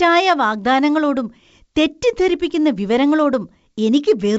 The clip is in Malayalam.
വാഗ്ദാനങ്ങളോടും തെറ്റിദ്ധരിപ്പിക്കുന്ന വിവരങ്ങളോടും എനിക്ക്